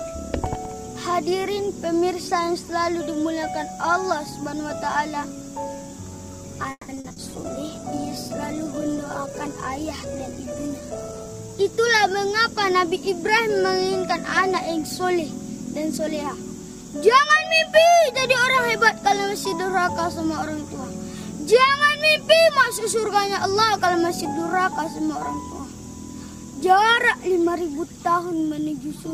Hadirin pemirsa yang selalu dimuliakan Allah Subhanahu wa taala. Anak soleh dia selalu mendoakan ayah dan ibunya. Itulah mengapa Nabi Ibrahim menginginkan anak yang soleh dan soleha. Jangan mimpi jadi orang hebat kalau masih durhaka sama orang tua. Jangan mimpi masuk surganya Allah kalau masih durhaka sama orang tua. Jarak 5000 tahun menuju